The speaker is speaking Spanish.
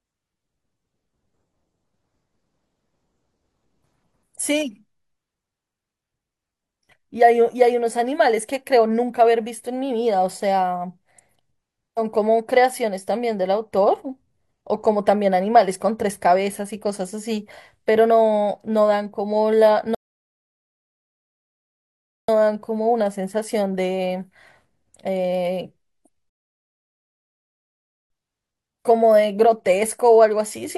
sí. Y hay, u- y hay unos animales que creo nunca haber visto en mi vida, o sea... Son como creaciones también del autor, o como también animales con tres cabezas y cosas así, pero no, no dan como la, no dan como una sensación de eh, como de grotesco o algo así,